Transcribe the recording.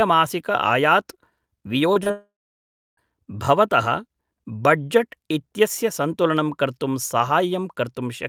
माध्यमासिक आयात् वियोजनं भवतः बड्जट् इत्यस्य सन्तुलनं कर्तुं साहाय्यं कर्तुं